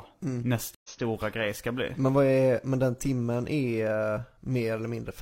mm. nästa stora grej ska bli. Men, vad är, men den timmen är eh, mer eller mindre